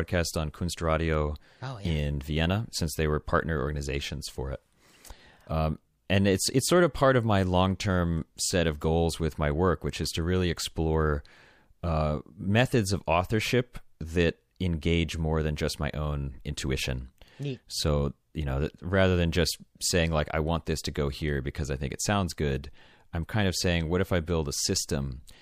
broadcast on Kunstradio oh, yeah. in Vienna since they were partner organizations for it. Um, and it's it's sort of part of my long term set of goals with my work, which is to really explore uh, methods of authorship that engage more than just my own intuition. Neat. So you know, rather than just saying like I want this to go here because I think it sounds good I'm kind of saying, what if I build a system